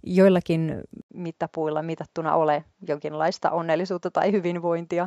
joillakin mittapuilla mitattuna ole jonkinlaista onnellisuutta tai hyvinvointia.